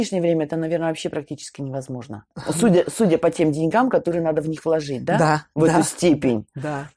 нынешнее время это, наверное, вообще практически невозможно. Судя, судя по тем деньгам, которые надо в них вложить, да? Да. В да. эту степень. Да.